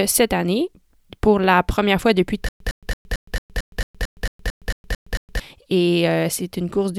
cette année, pour la première fois depuis Et euh, c'est une course de